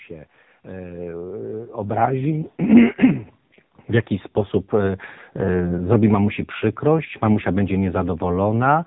obrazi. w jakiś sposób e, e, zrobi mamusi przykrość, mamusia będzie niezadowolona.